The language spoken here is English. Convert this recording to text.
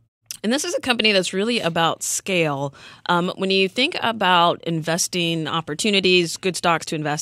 And this is a company that's really about scale. Um, when you think about investing opportunities, good stocks to invest